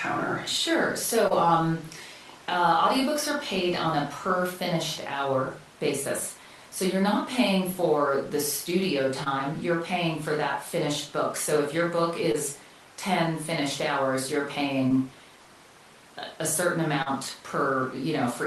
encounter? Sure. So um, uh, audiobooks are paid on a per finished hour basis. So you're not paying for the studio time, you're paying for that finished book. So if your book is 10 finished hours, you're paying a certain amount per, you know, for